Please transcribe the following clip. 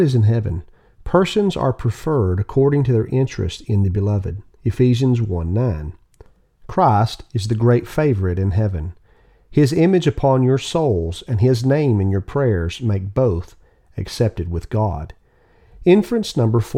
is in heaven. Persons are preferred according to their interest in the beloved. Ephesians 1 9. Christ is the great favorite in heaven. His image upon your souls and his name in your prayers make both accepted with God. Inference number